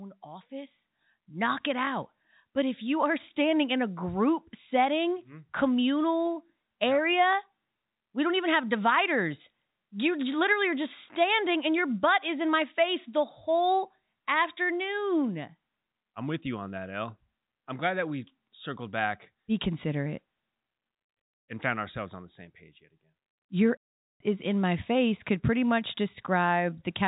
office, knock it out. But if you are standing in a group setting, mm-hmm. communal area, we don't even have dividers. You literally are just standing and your butt is in my face the whole afternoon. I'm with you on that, Elle. am glad that we circled back. Be considerate. And found ourselves on the same page yet again. You're is in my face could pretty much describe the